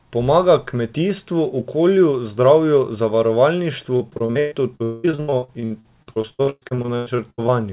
Pomaga kmetijstvu, okolju, zdravju, zavarovalništvu, prometu, turizmu in prostorskemu načrtovanju.